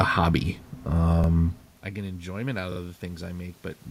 hobby. Um, I get enjoyment out of the things I make, but but